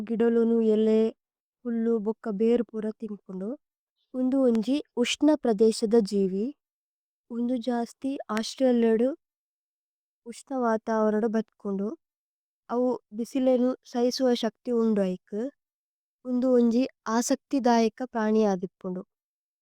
ഗിദോലുനു, ഏല്ലേ। ഹുല്ലുബോക്ക ബേരി പുര ന്ഥിമ്പുന്ദു। ഉന്ദു ഉന്ജി ഉശ്നപ്രദേśഇദ ജിവി ഉന്ദു ജസ്തി। അśരിലേലേദു ഉശ്ന വതവരദ। ബത്കുന്ദു അവു ദിസിലേനു സൈസുവ šഅക്തി ഉന്ദു। ഐകു ഉന്ദു ഉന്ജി അśഅക്തി ദൈക പ്രനി അധിപ്പുന്ദു।